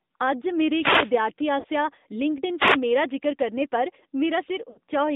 अज्ज मेरे इक विद्यार्थी आसेआ लिंक्डइन पर मेरा जिकर करने पर मेरा सिर उच्चा होई